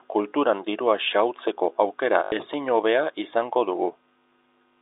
kulturan dirua xahutzeko aukera ezin hobea izango dugu.